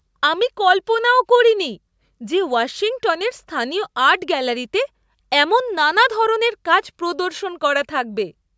আমি কল্পনাও করিনি যে ওয়াশিংটনের স্থানীয় আর্ট গ্যালারিতে এমন নানা ধরনের কাজ প্রদর্শন করা থাকবে!